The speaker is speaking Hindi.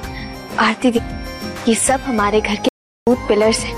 आरती ये सब हमारे घर के मजबूत पिलर्स हैं